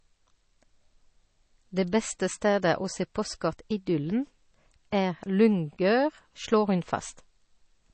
- Det beste stedet å se postkort-idyllen, er Lyngør, slår hun fast.